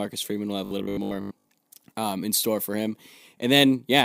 Marcus Freeman will have a little bit more um, in store for him. And then, yeah,